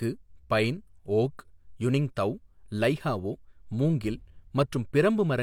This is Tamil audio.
பைன், ஓக், யுனிங்தௌ, லைஹாவோ, மூங்கில் மற்றும் பிரம்பு